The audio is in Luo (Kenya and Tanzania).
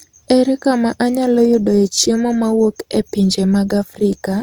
Ere kama anyalo yudoe chiemo mowuok e pinje mag Afrika?